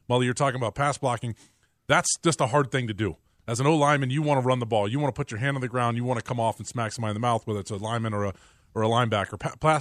Mully, you're talking about pass blocking. That's just a hard thing to do as an O lineman, you want to run the ball. You want to put your hand on the ground. You want to come off and smack somebody in the mouth, whether it's a lineman or a or a linebacker. Pa- pass